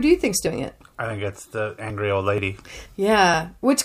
do you think's doing it? I think it's the angry old lady. Yeah, which